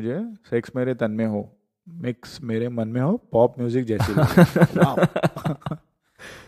मुझे सेक्स मेरे तन में हो मिक्स मेरे मन में हो पॉप म्यूजिक जैसे